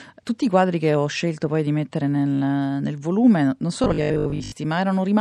tutti i quadri che ho scelto poi di mettere nel, nel volume, non solo li avevo visti, ma erano